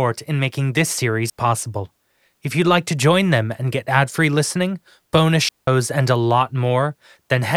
in making this series possible. If you'd like to join them and get ad free listening, bonus shows, and a lot more, then head